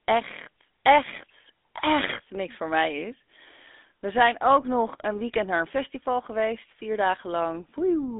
echt, echt, echt niks voor mij is. We zijn ook nog een weekend naar een festival geweest. Vier dagen lang. Foei,